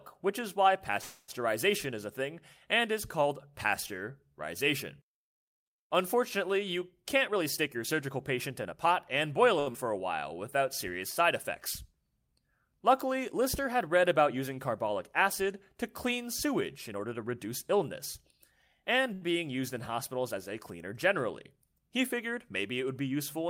which is why pasteurization is a thing and is called pasteurization. Unfortunately, you can't really stick your surgical patient in a pot and boil him for a while without serious side effects. Luckily, Lister had read about using carbolic acid to clean sewage in order to reduce illness, and being used in hospitals as a cleaner generally. He figured maybe it would be useful